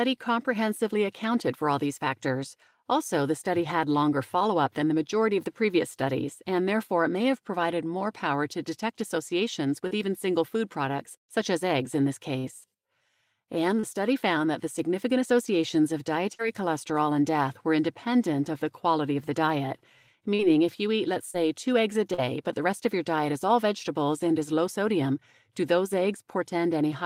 comprehensively accounted for all these factors, also, the study had longer follow up than the majority of the previous studies, and therefore it may have provided more power to detect associations with even single food products, such as eggs in this case. And the study found that the significant associations of dietary cholesterol and death were independent of the quality of the diet. Meaning, if you eat, let's say, two eggs a day, but the rest of your diet is all vegetables and is low sodium, do those eggs portend any